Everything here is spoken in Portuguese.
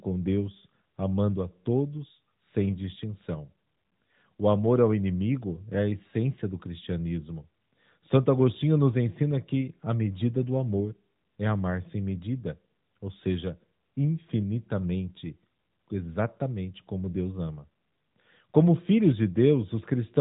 com Deus, amando a todos sem distinção. O amor ao inimigo é a essência do cristianismo. Santo Agostinho nos ensina que a medida do amor é amar sem medida, ou seja, infinitamente, exatamente como Deus ama. Como filhos de Deus, os cristãos